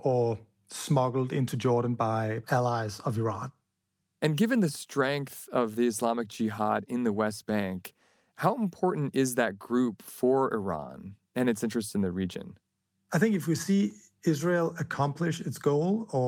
or smuggled into Jordan by allies of Iran. And given the strength of the Islamic Jihad in the West Bank, how important is that group for Iran and its interest in the region? I think if we see Israel accomplish its goal